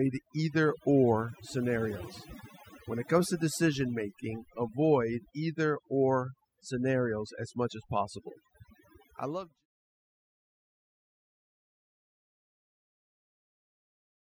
either or scenarios. When it comes to decision making, avoid either or scenarios as much as possible. I love Jim Collins's book. It's been around for a while now, but his